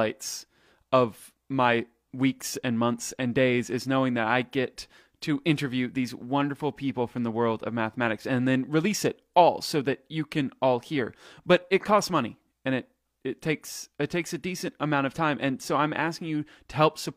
highlights of my weeks and months and days is knowing that I get to interview these wonderful people from the world of mathematics and then release it all so that you can all hear. But it costs money and it it takes it takes a decent amount of time and so i'm asking you to help